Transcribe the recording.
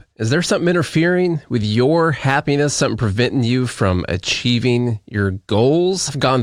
Is there something interfering with your happiness, something preventing you from achieving your goals? I've gone